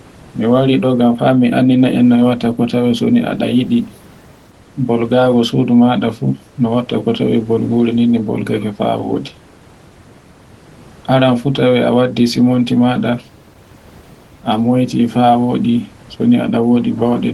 mi wari ɗo ngam fa mi andina noy tokkata soni a ɗa yiɗi. Bolgawo sudu maɗa fu, no watta ko tawe bulhuri nonno ko tawe faa goti. Aran futa a waddi suminti maɗa a moyti faɗa woɗi so ni ada wodi bawɗe